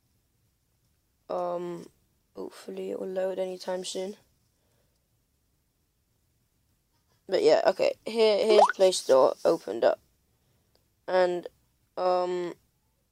um hopefully it will load anytime soon but yeah okay here here's Play Store opened up and um